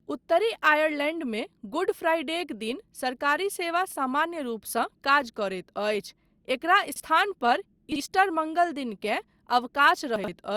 उत्तरी आयरलैण्डमे गुड फ्राइडेक दिन सरकारी सेवा सामान्य रूपसँ काज करैत अछि, एकरा स्थान पर ईस्टर मङ्गल दिनकेँ अवकाश रहैत